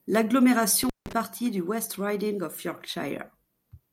l'agglomération partie du West Riding of Yorkshire.